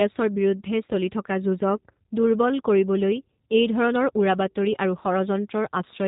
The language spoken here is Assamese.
ভাইৰাছৰ বিৰুদ্ধে চলি থকা যুঁজক দূৰ্বল কৰিবলৈ এইধৰণৰ উৰাবাতৰি আৰু ষড়যন্ত্ৰৰ আশ্ৰয়